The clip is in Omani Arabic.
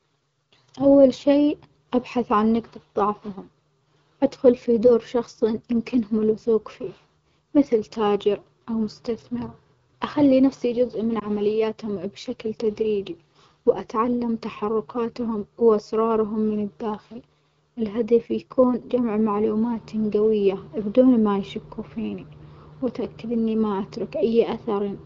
أول شي أبحث عن نجطة ظعفهم أدخل في دور شخصٍ يمكنهم الوثوج فيه، مثل تاجر أو مستثمر أخلي نفسي جزء من عملياتهم بشكل تدريجي وأتعلم تحركاتهم وأسرارهم من الداخل، الهدف يكون جمع معلوماتٍ جوية بدون ما يشكوا فيني وأتأكد إني ما أترك أي أثرٍ